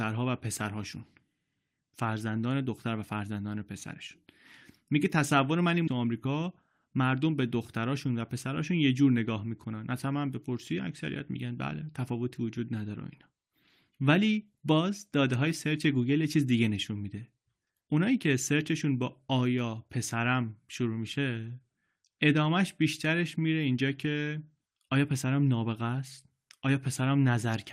و پسرهاشون فرزندان دختر و فرزندان پسرشون میگه تصور من این تو آمریکا مردم به دختراشون و پسرهاشون یه جور نگاه میکنن از به پرسی اکثریت میگن بله تفاوتی وجود نداره اینا ولی باز داده های سرچ گوگل یه چیز دیگه نشون میده اونایی که سرچشون با آیا پسرم شروع میشه ادامهش بیشترش میره اینجا که آیا پسرم نابغه است آیا پسرم نظر